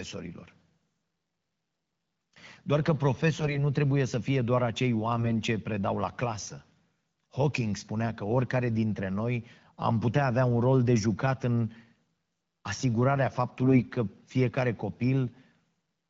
profesorilor. Doar că profesorii nu trebuie să fie doar acei oameni ce predau la clasă. Hawking spunea că oricare dintre noi am putea avea un rol de jucat în asigurarea faptului că fiecare copil